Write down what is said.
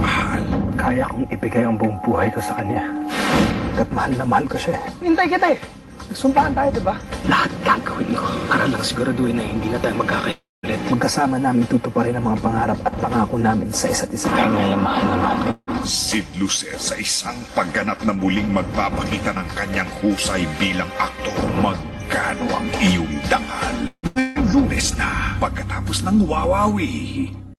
minamahal. Kaya kong ibigay ang buong buhay ko sa kanya. At mahal na mahal ko siya. Hintay kita eh. Nagsumpahan tayo, di ba? Lahat gagawin ko para lang siguraduhin na hindi na tayo magkakahiwalay ulit. Magkasama namin tutuparin ang mga pangarap at pangako namin sa isa't isa. Kaya nga mahal na mahal kita. Sid Lucer sa isang pagganap na muling magpapakita ng kanyang husay bilang aktor. Magkano ang iyong dangal? Ngayong lunes na pagkatapos ng wawawi.